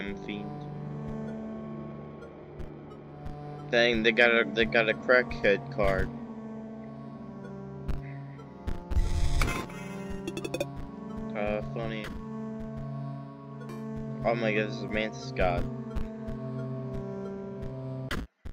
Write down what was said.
fiend. Dang, they got a they got a crackhead card. Uh, funny. Oh my god, this is a mantis god.